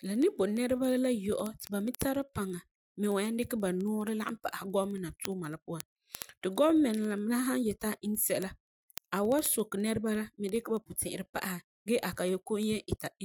la nibo nɛreba la yɔ'ɔ ti ba me tara paŋa n me wan nyaŋɛ dikɛ ba nuurɛ lagum pa'asɛ gɔmena tuuma la puan ti gɔmena la san yeti a iŋɛ sɛla a wan soke nɛreba la dikɛ ba puti'irɛ pa'asɛ gee a man ko yen ita